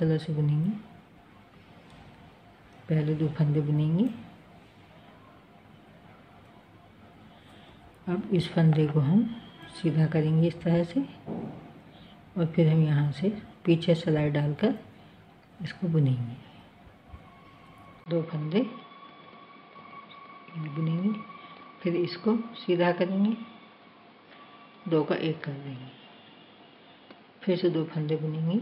colour से बुनेंगे पहले दो फंदे बुनेंगे अब इस फंदे को हम सीधा करेंगे इस तरह से और फिर हम यहाँ से पीछे सलाई डालकर इसको बुनेंगे दो फंदे बुनेंगे फिर इसको सीधा करेंगे दो का एक कर देंगे फिर से दो फंदे बुनेंगे